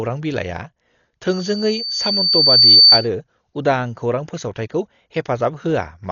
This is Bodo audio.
खौरां बिलाइआ थोंजोङै सामन्तबादी आरो उदां खौरां फोसावथायखौ हेफाजाब होआ